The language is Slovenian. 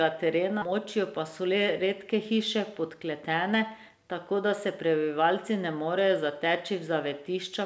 terena območju pa so le redke hiše podkletene, tako da se prebivalci ne morejo zateči v zavetišča